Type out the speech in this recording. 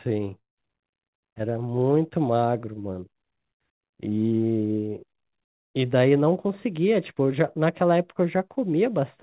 Sim, era muito magro, mano. E E daí não conseguia, tipo, eu já, naquela época eu já comia bastante,